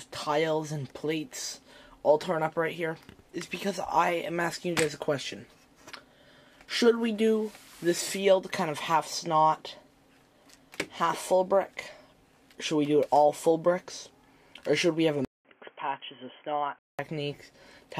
tiles and plates all torn up right here is because I am asking you guys a question. Should we do this field kind of half snot, half full brick? Should we do it all full bricks? Or should we have a mix? Patches of snot techniques,